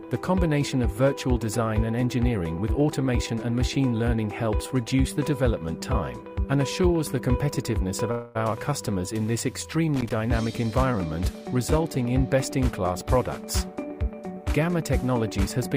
The combination of virtual design and engineering with automation and machine learning helps reduce the development time and assures the competitiveness of our customers in this extremely dynamic environment, resulting in best-in-class products. Gamma Technologies has been